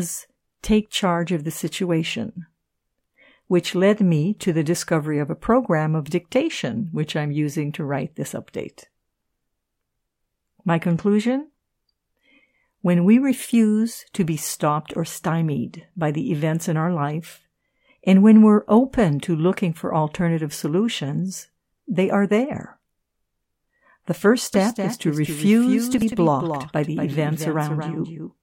Take Charge of the Situation, which led me to the discovery of a program of dictation which I'm using to write this update. My conclusion? When we refuse to be stopped or stymied by the events in our life, and when we're open to looking for alternative solutions, they are there. The first step is to refuse to be blocked by the events around you,